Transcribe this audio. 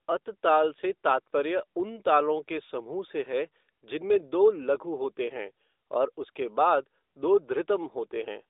अत ताल से तात्पर्य उन तालों के समूह से है जिनमें दो लघु होते हैं और उसके बाद दो धृतम होते हैं।